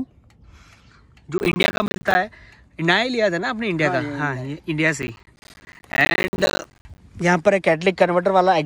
जो इंडिया का मिलता है नया लिया था ना अपने इंडिया का हाँ इंडिया हाँ, से एंड uh, यहाँ पर है कैटलिक कन्वर्टर वाला